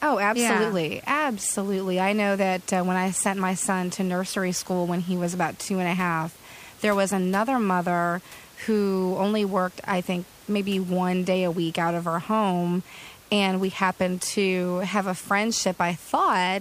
Oh, absolutely. Yeah. Absolutely. I know that uh, when I sent my son to nursery school when he was about two and a half, there was another mother who only worked, I think, maybe one day a week out of her home. And we happened to have a friendship, I thought,